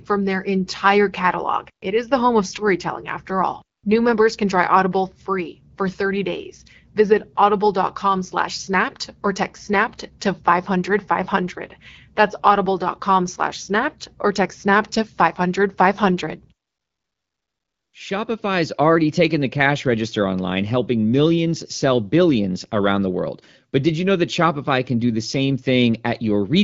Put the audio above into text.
from their entire catalog. It is the home of storytelling, after all. New members can try Audible free for 30 days. Visit audible.com slash snapped or text snapped to 500 500. That's audible.com slash snapped or text snapped to 500 500. Shopify's already taken the cash register online, helping millions sell billions around the world. But did you know that Shopify can do the same thing at your